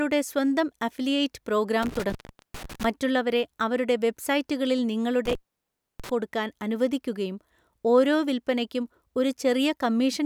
സ്വന്തം affiliate programme മറ്റുള്ളവരെ അവരുടെ വെബ്‌സൈറ്റുകാളിൽ നിങ്ങളുടെ കൊടുക്കാൻ അനുവദിക്കുകയും ഓരോ വിൽപ്പനയ്ക്കും ഒരു ചെറിയ കമ്മീഷൻ